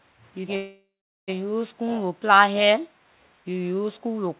You can use comb to plait hair, you use comb to